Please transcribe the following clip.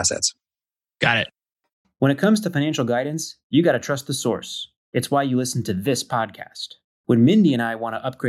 assets got it when it comes to financial guidance you got to trust the source it's why you listen to this podcast when mindy and i want to upgrade